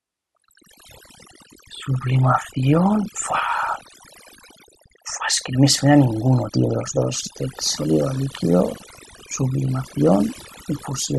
Sublimación. Fua. Fua, es que no me suena ninguno, tío, de los dos. De sólido a líquido, sublimación y fusión.